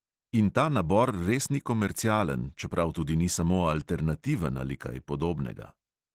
In ta nabor res ni komercialen, čeprav tudi ni samo alternativen ali kaj podobnega.